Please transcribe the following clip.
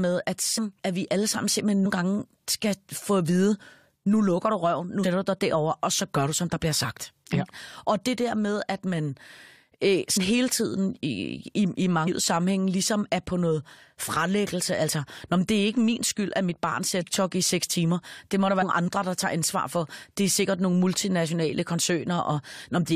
med, at selvom at vi alle sammen simpelthen nogle gange skal få at vide, nu lukker du røven, nu sætter du dig derover og så gør du, som der bliver sagt. Ja. Og det der med, at man øh, sådan hele tiden i, i, i mange livets sammenhænge ligesom er på noget frelæggelse. Altså, når men det er ikke min skyld, at mit barn ser TikTok i 6 timer. Det må der være nogen andre, der tager ansvar for. Det er sikkert nogle multinationale koncerner, og når men det